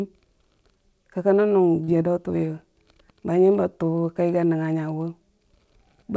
kə gənon nungi jiiya dautən wi yong ba hanjəm ba tu kayəggi ci nəngiga nyagʊwʊng